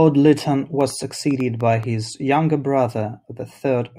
Lytton was succeeded by his younger brother, the third